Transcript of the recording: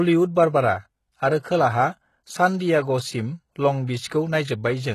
Hollywood Barbara आरो खोलाहा सान दियाग सिम लं बीसखौ नाइजोबबाय